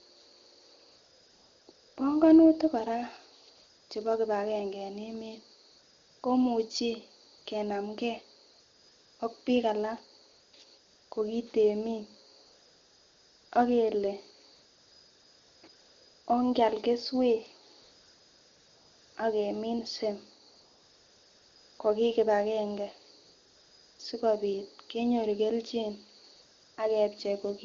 Pongonutik koraa chebo kipagenge en emet komuchi kenamgee ak bik alak ko kitemik ak kele onkial keswek ak keminse ko kipagenge sikopit kenyoru keljin ak kepchei ko